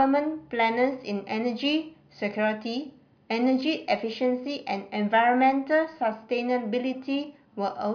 government planners in energy security energy efficiency and environmental sustainability were